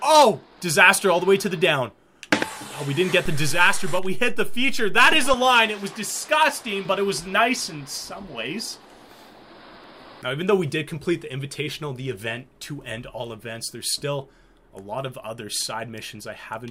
Oh, disaster all the way to the down. Oh, we didn't get the disaster, but we hit the feature. That is a line. It was disgusting, but it was nice in some ways. Now, even though we did complete the invitational, the event to end all events, there's still a lot of other side missions I haven't